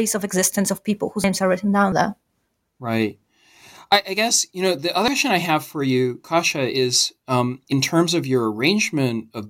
of existence of people whose names are written down there. Right. I, I, guess you know the other question I have for you, Kasha, is um, in terms of your arrangement of